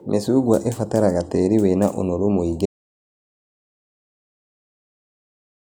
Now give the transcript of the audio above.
Mĩcungwa ĩbataraga tĩĩri wĩna ũnoru mũingi